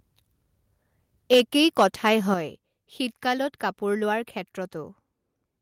একেই কথাই হয় শীতকালত কাপোৰ লোৱাৰ ক্ষেত্ৰতো।